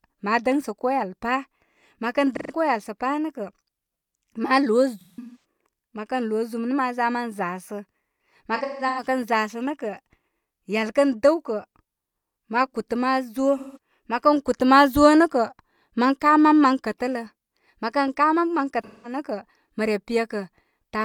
ma dəŋ koo oyal səpā nə kə ma loo zum, mə kə loozum nə' maza ma zasə, mə kanza mə kə'n zasə nə' kə' yal kəw dəw kə' ma kutə ma zo, məkən kut man zo nə' kə man ka mam man zo nə' katrn' man ka mam man kətələ nə' kə' mə re pe kə'